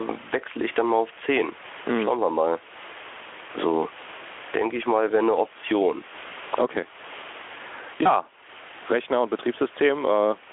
wechsle ich dann mal auf 10. Mhm. Schauen wir mal. So, denke ich mal, wäre eine Option. Okay. Ja, Rechner und Betriebssystem äh,